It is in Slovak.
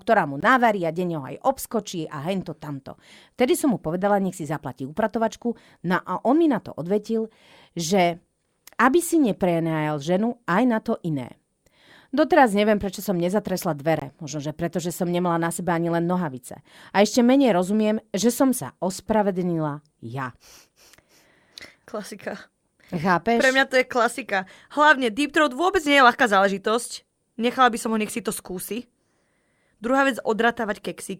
ktorá mu navarí a deň ho aj obskočí a hento tamto. Vtedy som mu povedala, nech si zaplatí upratovačku, no a on mi na to odvetil, že aby si neprenajal ženu aj na to iné. Doteraz neviem, prečo som nezatresla dvere. Možno, že preto, že som nemala na sebe ani len nohavice. A ešte menej rozumiem, že som sa ospravedlnila ja. Klasika. Chápeš? Pre mňa to je klasika. Hlavne Deep Throat vôbec nie je ľahká záležitosť. Nechala by som ho, nech si to skúsi. Druhá vec, odratávať keksiky.